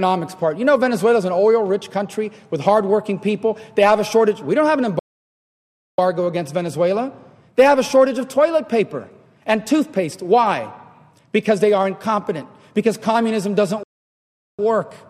economics part. You know, Venezuela is an oil rich country with hardworking people. They have a shortage. We don't have an embargo against Venezuela. They have a shortage of toilet paper and toothpaste. Why? Because they are incompetent, because communism doesn't work.